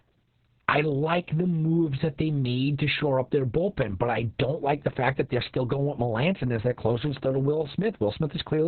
I like the moves that they made to shore up their bullpen, but I don't like the fact that they're still going with Melancon as their closer instead of Will Smith. Will Smith is clearly